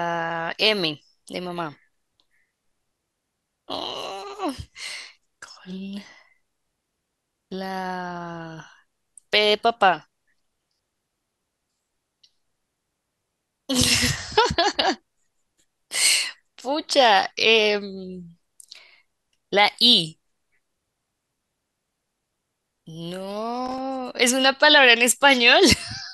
la M de mamá. Oh, con la P de papá. Pucha, em, la I. No, es una palabra en español.